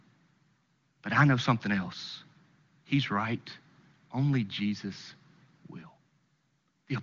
But I know something else. He's right. Only Jesus will. The